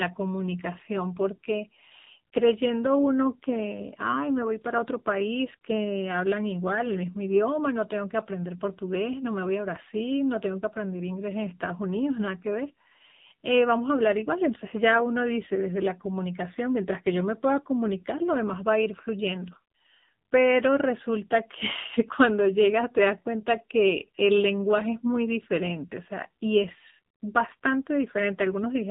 la comunicación, porque creyendo uno que, ay, me voy para otro país que hablan igual, el mismo idioma, no tengo que aprender portugués, no me voy a Brasil, no tengo que aprender inglés en Estados Unidos, nada que ver eh, vamos a hablar igual. Entonces ya uno dice desde la comunicación, mientras que yo me pueda comunicar, lo demás va a ir fluyendo pero resulta que cuando llegas te das cuenta que el lenguaje es muy diferente, o sea, y es bastante diferente. Algunos dije-